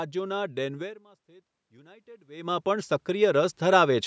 રાજ્યોના ડેનવેરમાં સ્થિત યુનાઇટેડ વેમાં પણ સક્રિય રસ ધરાવે